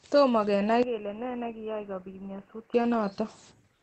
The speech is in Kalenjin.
Tomo kenai kele ne nekiyai kobit nyosutyonoton